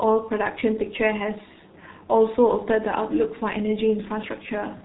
oil production picture has also altered the outlook for energy infrastructure